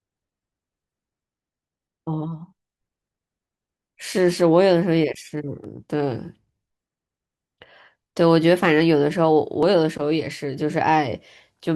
哦，是是，我有的时候也是，对。对，我觉得反正有的时候，我有的时候也是，就是爱就